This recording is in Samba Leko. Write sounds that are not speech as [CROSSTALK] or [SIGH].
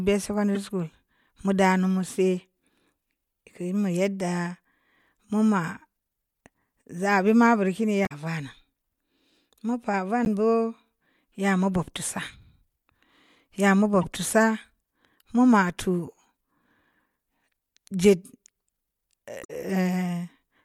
bə secondary school mu dənu mu seu ku yimin yaddə mun mə zə pen ma nbiri kiini vənun mupə vənbo nya məbob tubsə ya mobob tubsə mu mətu [UNINTELLIGIBLE]